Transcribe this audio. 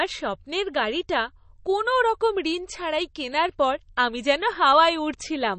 স্বপ্নের গাড়িটা কোনওরকম ঋণ ছাড়াই কেনার পর আমি যেন হাওয়ায় উড়ছিলাম।